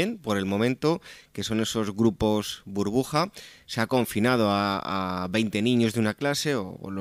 bien por el momento, que son esos grupos burbuja, se ha confinado a, 20 niños de una clase o, los